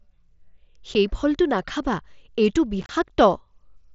সেই ফলটো নাখাবা। এইটো বিষাক্ত।